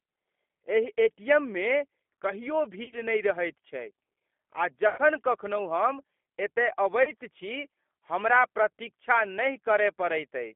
एहि एटीएममे कहियो भीड़ नहि रहैत छैक आ जखन कखनहु हम एतय अबैत छी हमरा प्रतीक्षा नहि करय पड़ैत